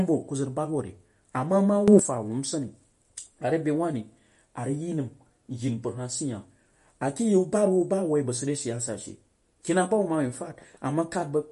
ku zag rəg bad wore. Ama ma wuh fa a wuh nsahni are bewahri a rəg yi nan jini mpar hal sih hah a ke yau baharnwo amvi bag sid re yau soyasa she akinnau ba hub ma infact. A ma jad bəg